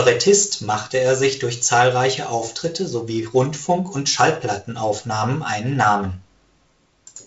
Kabarettist machte er sich durch zahlreiche Auftritte sowie Rundfunk- und Schallplattenaufnahmen einen Namen.